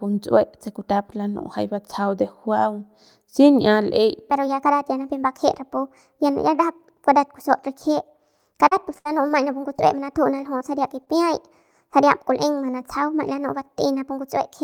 nduts'ue se kutap lanu'u jay batsajau de juaung si n'ia l'ey pero ya karat ya nipep mbakje rapu ya ya ndajap karat kusaut re kje karat pus lanu'u maiñ napu nguts'ue manatju'u manaljuts saria kipiay saria kul'eng manatsajau maiñ lanu'u bat'ey napu nguts'ue kje